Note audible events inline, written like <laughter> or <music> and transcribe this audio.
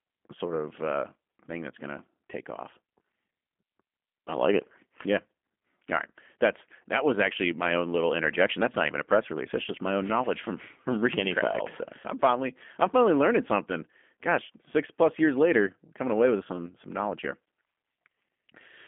sort of uh, thing that's going to take off. I like it. Yeah. All right. That's that was actually my own little interjection. That's not even a press release. That's just my own knowledge from <laughs> from reading facts. I'm finally I'm finally learning something. Gosh, six plus years later, coming away with some some knowledge here.